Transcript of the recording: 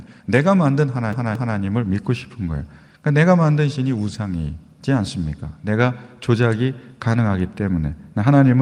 내가 만든 하나님을 믿고 싶은 거예요. 그러니까 내가 만든 신이 우상이지 않습니까? 내가 조작이 가능하기 때문에 하나님은